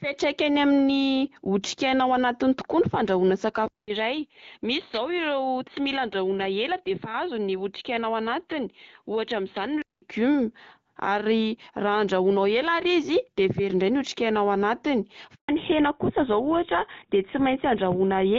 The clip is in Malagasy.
fiatraikany amin'ny otrikaina ao anatiny tokoa ny fandrahoana sakafo iray. Misy izao ireo tsy mila andrahoana ela de efa azo ny otrikaina ao anatiny, ohatra amin'izany ny legume, ary raha andrahoanao ela ary izy de very ndray ny otrikaina ao anatiny. Fa ny hena kosa zao ohatra a de tsy maintsy andrahoana